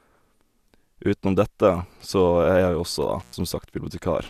Utenom dette så er jeg jo også, da, som sagt, bibliotekar.